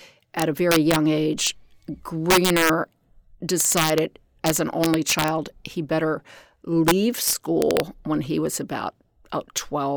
at a very young age, Greener decided as an only child he better leave school when he was about 12